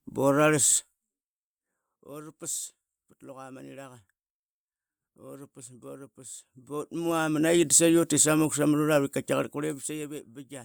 buralas yurapas pat luqr ma niraka burapas burapas butmna manaiqi dutit samuq samruravat ip saiqi bingia